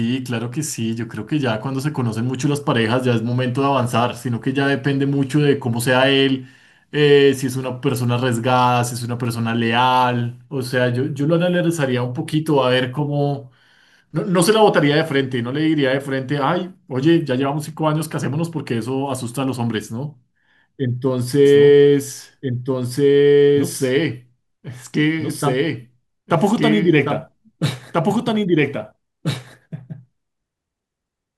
sí, claro que sí. Yo creo que ya cuando se conocen mucho las parejas ya es momento de avanzar, sino que ya depende mucho de cómo sea él, eh, si es una persona arriesgada, si es una persona leal. O sea, yo, yo lo analizaría un poquito a ver cómo... No, no se la botaría de frente, no le diría de frente, ay, oye, ya llevamos cinco años, casémonos porque eso asusta a los hombres, ¿no? Entonces, no sé, es que tam- tampoco tan indirecta.